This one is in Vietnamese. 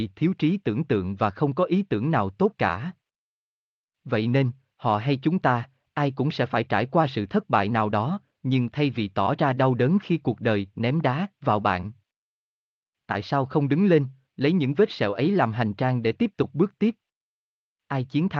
thiếu trí tưởng tượng và không có ý tưởng nào tốt cả. Vậy nên, họ hay chúng ta, ai cũng sẽ phải trải qua sự thất bại nào đó, nhưng thay vì tỏ ra đau đớn khi cuộc đời ném đá vào bạn. Tại sao không đứng lên, lấy những vết sẹo ấy làm hành trang để tiếp tục bước tiếp? Ai chiến